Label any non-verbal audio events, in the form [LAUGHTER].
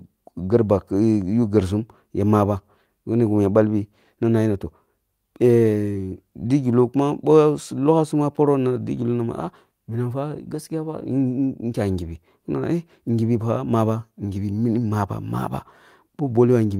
gelba ki yer sum yira mabo kini gini ya balbi ki nabi na toh [HESITATION] di gilloh kuma busu ya logha poroh na digilloh ma gaskiya minam fa yiri kya ngibi na nama ngibi fa maba gibi mini maba maba boh bolego ah ngibi